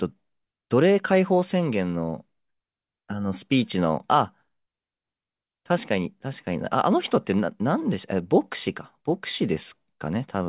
と、奴隷解放宣言の、あの、スピーチの、あ、確かに、確かにな。あ、あの人ってな、なんでし、え、牧師か。牧師ですかね、多